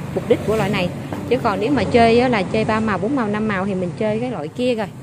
mục đích của loại này chứ còn nếu mà chơi là chơi ba màu bốn màu năm màu thì mình chơi cái loại kia rồi